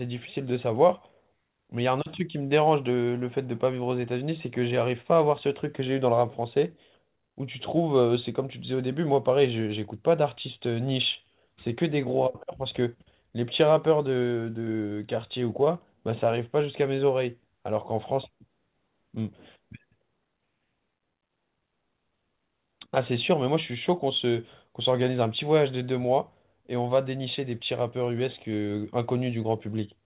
difficile de savoir. Mais il y a un autre truc qui me dérange de le fait de pas vivre aux États-Unis, c'est que j'arrive pas à avoir ce truc que j'ai eu dans le rap français, où tu trouves, euh, c'est comme tu disais au début, moi pareil, je- j'écoute pas d'artistes euh, niche. C'est que des gros rappeurs, parce que les petits rappeurs de, de quartier ou quoi, bah ça arrive pas jusqu'à mes oreilles. Alors qu'en France, hmm. Ah, c'est sûr, mais moi je suis chaud qu'on se, qu'on s'organise un petit voyage de deux mois et on va dénicher des petits rappeurs US que, inconnus du grand public.